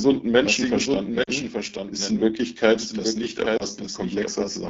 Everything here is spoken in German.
Was Sie gesunden Menschenverstand nennen, ist in Wirklichkeit das Nichterfassen komplexer